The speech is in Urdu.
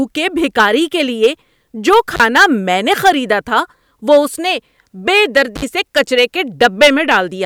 بھوکے بھکاری کے لیے جو کھانا میں نے خریدا تھا وہ اس نے بے دردی سے کچرے کے ڈبے میں ڈال دیا۔